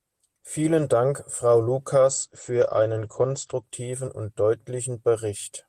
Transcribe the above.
Vielen Dank, Frau Lucas, für einen konstruktiven und deutlichen Bericht.